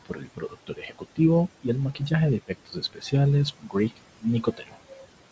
por el productor ejecutivo y el maquillaje de efectos especiales Greg Nicotero.